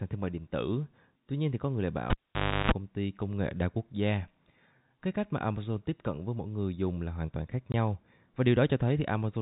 sàn thương mại điện tử, tuy nhiên thì có người lại bảo công ty công nghệ đa quốc gia. Cái cách mà Amazon tiếp cận với mọi người dùng là hoàn toàn khác nhau. Và điều đó cho thấy thì Amazon